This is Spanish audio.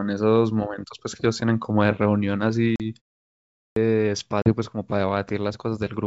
en esos momentos pues que ellos tienen como de reunión así de espacio pues como para debatir las cosas del